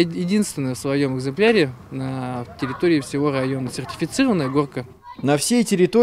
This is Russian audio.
единственная в своем экземпляре на территории всего района. Сертифицированная горка. На всей территории